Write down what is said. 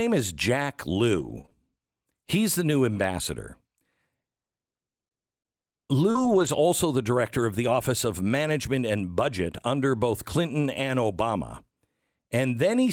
name is Jack Lew. He's the new ambassador. Lew was also the director of the Office of Management and Budget under both Clinton and Obama. And then he